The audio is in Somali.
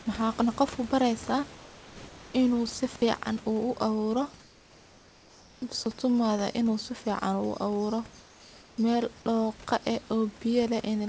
maxaa qof ubareysaah in uu sifican uu awuroh, sukumaga uu sifican uu awuro, mel doqa leh oo biyo leh